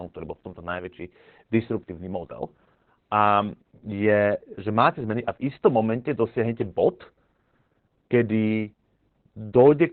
ktorý bol v tomto najväčší disruptívny model, a je, že máte zmeny a v istom momente dosiahnete bod, kedy dojde,